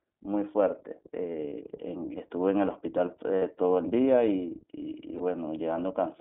muy fuerte. Eh, en- estuve en el hospital eh, todo el día y, y y bueno, llegando cansado